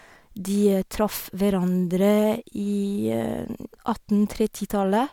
De traff hverandre i atten trettitallet.